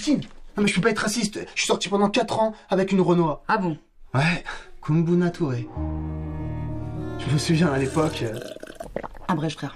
Justine Non, mais je peux pas être raciste. Je suis sorti pendant 4 ans avec une Renoir. Ah bon Ouais, Kumbuna je me souviens à l'époque. Euh, Un brèche, frère.